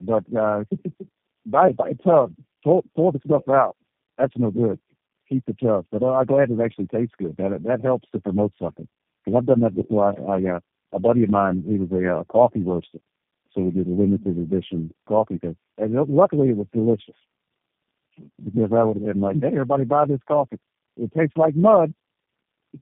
but uh, buy it by the tub, pour, pour the stuff yeah. out. That's no good. Keep the tub. But I, am glad it actually tastes good. That that helps to promote something because I've done Absolutely. that before. I, I uh, a buddy of mine, he was a, a uh, coffee roaster, so we did a mm-hmm. limited edition coffee thing, and it, luckily it was delicious because I would have yeah. been like, hey, everybody buy this coffee. It tastes like mud,